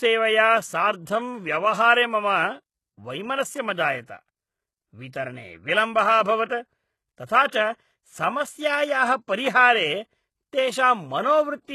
सार्धं व्यवहारे मम वैमनस्यं अजायत, वितरणे विलम्बः अभवत्, तथा च समस्यायाः परिहारे तेषां मनोवृत्तिः